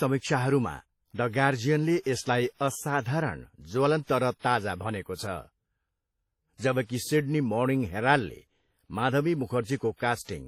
समीक्षाहरूमा, the गार्जियनले यसलाई असाधारण ज्वलन्त र ताजा भनेको छ, जबकि सिड्नी मर्निङ हेराल्डले माधवी मुखर्जीको कास्टिङ,